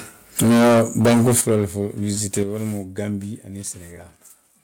Nŋa banku fula foloo wisitee, wo lemu ganbii aniŋ senegaali